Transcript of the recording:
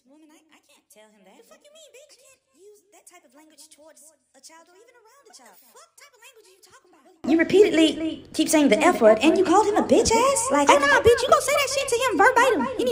Woman, I, I can't tell him that. The fuck you mean, bitch? I can't use that type of language towards a child or even around a child. What type of language are you talking about? Well, you repeatedly keep saying the F word and you called him a bitch ass? Like, oh nah, bitch, you gonna say that shit to him verbatim. You need